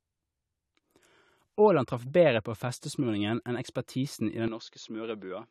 Aaland traff bedre på festesmurningen enn ekspertisen i den norske smørebua.